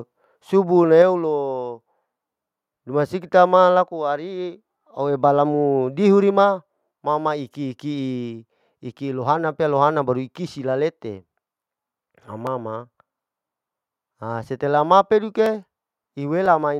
subu leeulo duma sikitama laku ari'i oi balamu durihuma, ma ma iki, iki iki lohana pea baru lohana baru ikisi lohete ama ma, ha setelah ma peduke iwela